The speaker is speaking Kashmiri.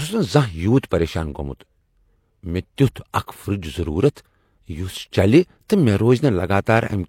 اوسُس نہٕ زانہہ یوٗت پریشان گومُت ۔ مے٘ تِیوٗتھ اكھ فر٘ج ضروٗرت یُس چلہِ تہٕ مے٘ روزِ نہٕ لگاتار امہِ